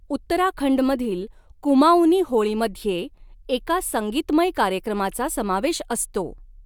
उत्तराखंडमधील कुमाऊनी होळीमध्ये एका संगीतमय कार्यक्रमाचा समावेश असतो.